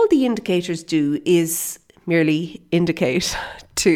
the indicators do is merely indicate to